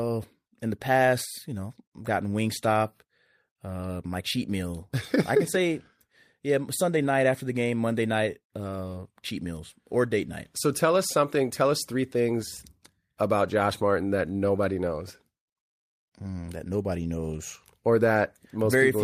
in the past, you know, I've gotten Wingstop, uh, my cheat meal. I can say, yeah, Sunday night after the game, Monday night, uh, cheat meals or date night. So tell us something. Tell us three things about Josh Martin that nobody knows. Mm, that nobody knows. Or that most very few